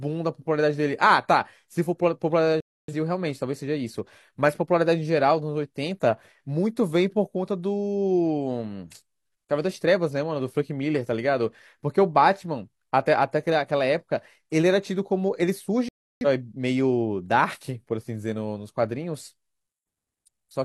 boom da popularidade dele. Ah, tá. Se for popu- popularidade Brasil, realmente, talvez seja isso. Mas popularidade em geral, nos anos 80, muito veio por conta do. Cavaleiro das Trevas, né, mano? Do Frank Miller, tá ligado? Porque o Batman, até, até aquela aquela época, ele era tido como. Ele surge herói meio dark, por assim dizer, no- nos quadrinhos. Só